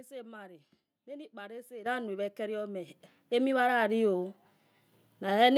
ilesemale. nanokpa less, iyano heweke uome amiwaya le o. ena